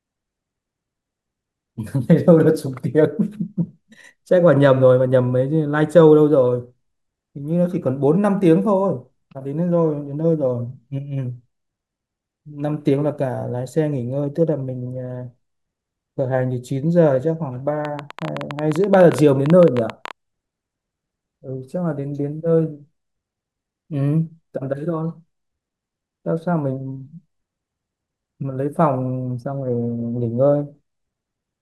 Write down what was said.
Thấy đâu là chục tiếng chắc bà nhầm rồi bà nhầm mấy cái Lai Châu đâu rồi hình như nó chỉ còn 4 5 tiếng thôi là đến nơi rồi đến nơi rồi ừ, ừ. 5 tiếng là cả lái xe nghỉ ngơi tức là mình à, Khởi hành thì chín giờ chắc khoảng ba hai hay rưỡi 3 giờ chiều đến nơi nhỉ? Ừ, chắc là đến đến nơi ừ, tầm đấy thôi. Sao sao mình mình lấy phòng xong rồi nghỉ ngơi.